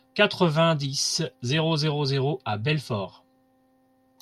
quatre-vingt-dix, zéro zéro zéro à Belfort